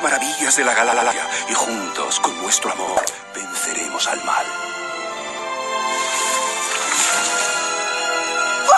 maravillas de la galaxia y juntos, con nuestro amor, venceremos al mal.